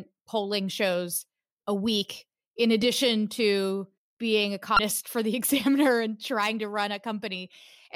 polling shows a week in addition to being a columnist for the Examiner and trying to run a company.